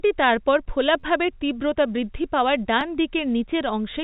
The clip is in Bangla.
তারপর ফোলাভাবের তীব্রতা বৃদ্ধি পাওয়া ডান দিকের নীচের অংশে